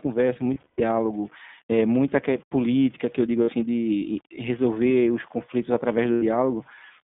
conversa, muito diálogo, é, muita que- política, que eu digo assim, de resolver os conflitos através do diálogo,